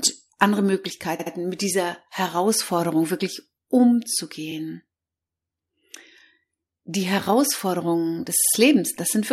andere Möglichkeiten, mit dieser Herausforderung wirklich umzugehen die Herausforderungen des Lebens, das sind